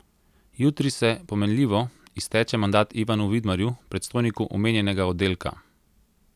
Jutri se, pomenljivo, izteče mandat Ivanu Vidmarju, predstojniku omenjenega oddelka.